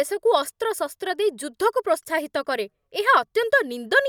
ଦେଶକୁ ଅସ୍ତ୍ରଶସ୍ତ୍ର ଦେଇ ଯୁଦ୍ଧକୁ ପ୍ରୋତ୍ସାହିତ କରେ, ଏହା ଅତ୍ୟନ୍ତ ନିନ୍ଦନୀୟ